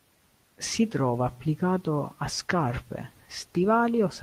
Si trova applicato a scarpe, stivali o